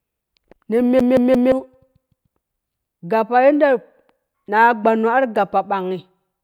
nen men gappa yen da na gbannu ar gappa ɓangi,